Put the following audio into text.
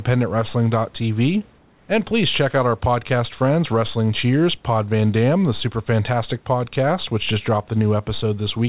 independentwrestling.tv. And please check out our podcast friends, Wrestling Cheers, Pod Van Dam, the Super Fantastic Podcast, which just dropped the new episode this